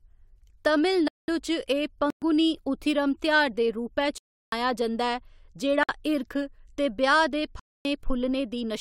तमिलनाडु च एह्‌‌ पंगुनी उथिरम तेहार दे रूपै च मनाया जंदा ऐ जेह्‌‌ड़ा हिरख ते ब्याह्‌‌ दे फलने फुल्लने दी